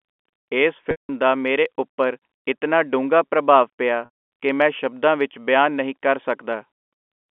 ਇਸ ਫਿਲਮ ਦਾ ਮੇਰੇ ਉਪਰ ਕਿਤਨਾ ਡੂੰਘਾ ਪ੍ਰਭਾਵ ਪਿਆ ਕਿ ਮੈਂ ਸ਼ਬਦਾਂ ਵਿਚ ਬਿਆਨ ਨਹੀਂ ਕਰ ਸਕਦਾ.